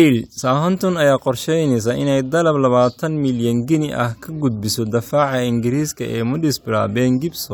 (Mail) Southampton ayaa qorsheyneysa inay dalab labatanb milyan ginni ah ka gudbiso daafaca Ingariiska ee Middlesbrough Ben Gibson,